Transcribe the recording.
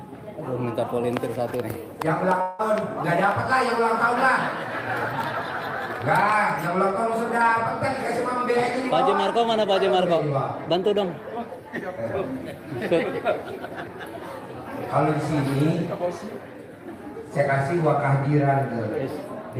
Lu minta volunteer satu nih. Yang ulang tahun, nggak dapat lah yang ulang tahun lah. Gak, yang ulang tahun sudah dapet kan dikasih sama BH ini. Pak Marco mana Pak iya, Marco? Bantu dong. Iya, kalau di sini saya kasih wakah di